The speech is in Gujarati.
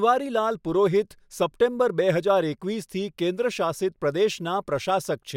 બનવારીલાલ પુરોહિત સપ્ટેમ્બર બે હજાર એકવીસથી કેન્દ્રશાસિત પ્રદેશનાં પ્રશાસક